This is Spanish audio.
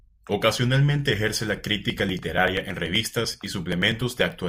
Ocasionalmente ejerce la crítica literaria en revistas y suplementos de